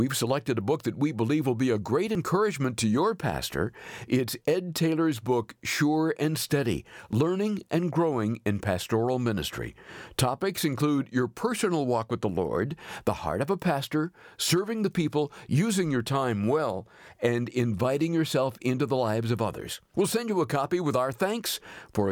we've selected a book that we believe will be a great encouragement to your pastor. It's Ed Taylor's book, Sure and Steady Learning and Growing in Pastoral Ministry. Topics include your personal walk with the Lord, the heart of a pastor, serving the people, using your time well, and inviting yourself into the lives of others. We'll send you a copy with our thanks for a